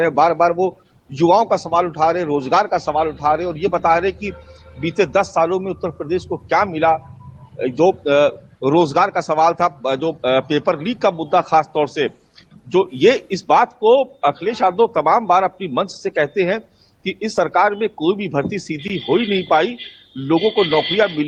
रहे हैं बार बार वो युवाओं का सवाल उठा रहे रोजगार का सवाल उठा रहे और ये बता रहे कि बीते दस सालों में उत्तर प्रदेश को क्या मिला जो रोजगार का सवाल था जो पेपर लीक का मुद्दा खासतौर से जो ये इस बात को अखिलेश यादव तमाम बार अपनी मंच से कहते हैं कि इस सरकार में कोई भी भर्ती सीधी हो ही नहीं पाई लोगों को नौकरियां मिली